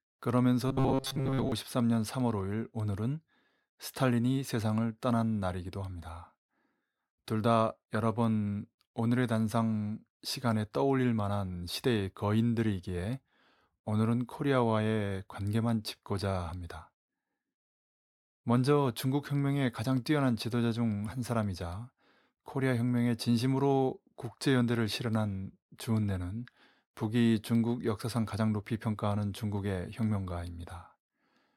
그러면서도 1953년 3월 5일 오늘은 스탈린이 세상을 떠난 날이기도 합니다. 둘 다 여러 번 오늘의 단상 시간에 떠올릴 만한 시대의 거인들이기에 오늘은 코리아와의 관계만 짚고자 합니다. 먼저 중국 혁명의 가장 뛰어난 지도자 중 한 사람이자 코리아 혁명의 진심으로 국제연대를 실현한 주은내는 북이 중국 역사상 가장 높이 평가하는 중국의 혁명가입니다.